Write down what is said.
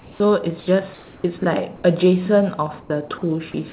so it's just it's like adjacent of the two